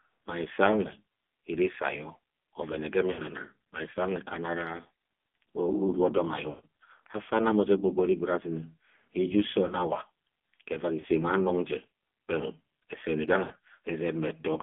ma ese anwe eresi ayo even ege mọ enan ma ese amue anara ur-o-odom ayo afo ana mo je gbogbori gwud azine ede usone awa ga evak ise nwe amuna je beng ese m ganwe ezen null eto